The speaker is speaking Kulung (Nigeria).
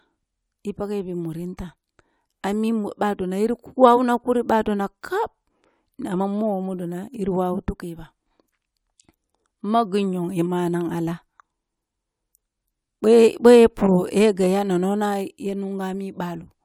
p paghe bi muri ntan ami bah don yiri wawuna kuri ba donna kab, amma mogho mudona yiri wawu tughi ba magh gi nyo manang a la boh boh ya puro ya gabya na nan ono ya nungu a mi balo